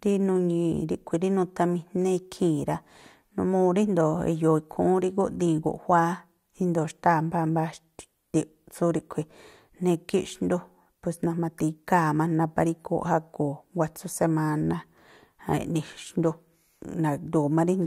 rí nuñii̱ ríꞌkhui̱, rí nuthamijné ikhii̱n rá, numuu ríjndo̱o e̱yo̱o̱ ikhúún rí gúꞌdii̱n guꞌjuáá, índo̱o xtáa̱ mbáá mbáxti̱ꞌ tsú negíꞌ xndú, pues na̱jma̱tígáa̱ má nabárígúu̱ jagu̱u̱ nguá atsú semáná eꞌni xndú, má ríjndo̱o